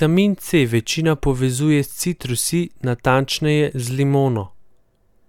Vitamin C večina povezuje s citrusi, natančneje z limono.